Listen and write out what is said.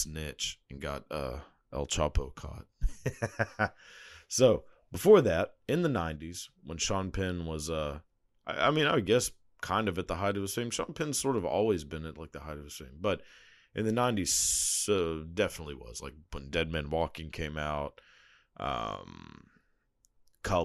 snitch and got uh, El Chapo caught. so before that, in the '90s, when Sean Penn was, uh, I, I, mean, I guess kind of at the height of his fame. Sean Penn's sort of always been at like the height of his fame, but in the '90s, definitely was like when Dead Men Walking came out, um,